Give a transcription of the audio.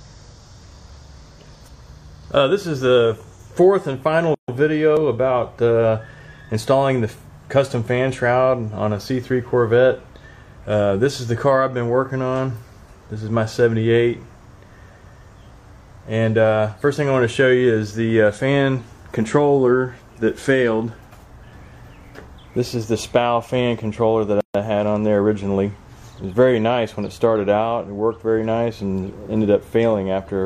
Uh, this is the fourth and final video about uh, installing the custom fan shroud on a C3 Corvette. Uh, this is the car I've been working on. This is my 78. And uh, first thing I want to show you is the uh, fan controller that failed. This is the Spal fan controller that I had on there originally. It was very nice when it started out. It worked very nice and ended up failing after